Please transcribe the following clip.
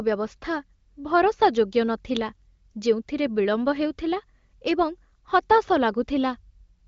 ବ୍ୟବସ୍ଥା ଭରସାଯୋଗ୍ୟ ନଥିଲା, ଯେଉଁଥିରେ ବିଳମ୍ବ ହେଉଥିଲା ଏବଂ ହତାଶ ଲାଗୁଥିଲା।